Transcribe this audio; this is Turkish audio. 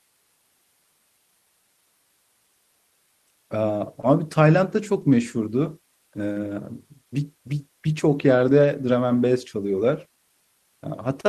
Aaa, abi Tayland'da çok meşhurdu. Eee, bir, bir birçok yerde drum and bass çalıyorlar. Aaa, hatta